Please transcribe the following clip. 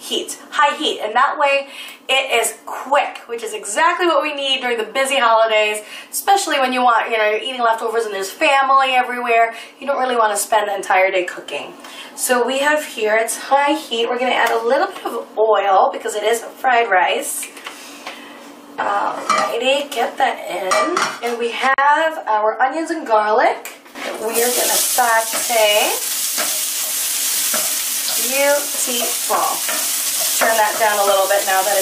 heat, high heat, and that way it is quick, which is exactly what we need during the busy holidays, especially when you want, you know, you're eating leftovers and there's family everywhere. You don't really want to spend the entire day cooking. So we have here, it's high heat. We're going to add a little bit of oil because it is fried rice. Alrighty, get that in. And we have our onions and garlic that we are going to saute. Beautiful. Turn that down a little bit now that